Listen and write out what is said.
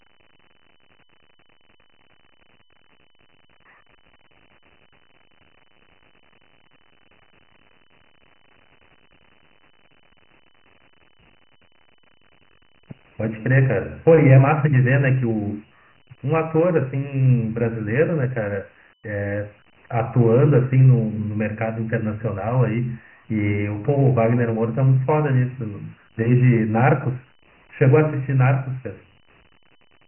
Pode crer, cara. Pô, e é massa de ver, né, que o, um ator assim brasileiro, né, cara, é, atuando assim no, no mercado internacional aí e o povo Wagner Moura tá muito foda nisso. Desde Narcos, chegou a assistir Narcos, cara.